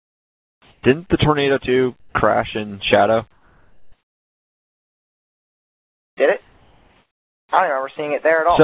Didn't the tornado Two crash in shadow? Did it? I don't remember seeing it there at all.